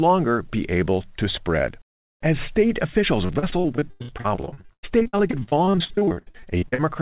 longer be able to spread. As state officials wrestle with this problem, State Delegate Vaughn Stewart, a Democrat